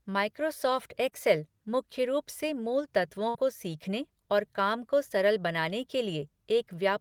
Microsoft Excel मुख्य रूप से मूल तत्वों को सीखने और काम को सरल बनाने के लिए एक व्यापक